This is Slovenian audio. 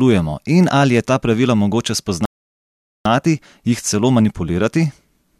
delujemo in ali je ta pravila mogoče spoznati, jih celo manipulirati?